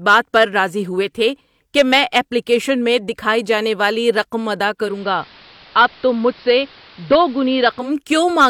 بات پر راضی ہوئے تھے کہ میں ایپلیکیشن میں دکھائی جانے والی رقم ادا کروں گا۔ اب تم مجھ سے دوگنی رقم کیوں مانگ